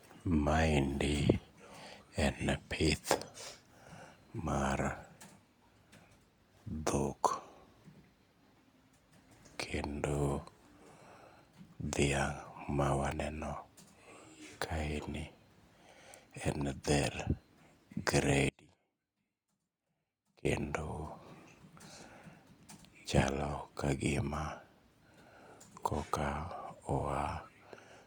Maendi en pith mar dhok kendo dhiang' ma waneno kaeni en dher gredi kendo chalo kagima koka oa